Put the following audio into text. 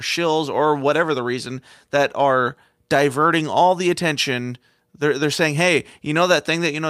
shills or whatever the reason that are diverting all the attention. They're, they're saying, hey, you know that thing that you know